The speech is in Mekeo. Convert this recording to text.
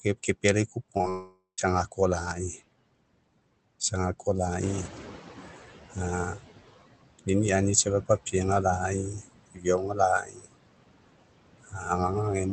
kepelai koaopoga isa akoa lai, isa gakoa lai, a niniani safa papiega lai, iviaoga lai, agaga agemo